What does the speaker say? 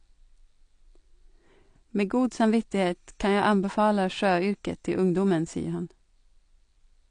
- Med god samvittighet kan jeg anbefale sjøyrket til ungdommen, sier han.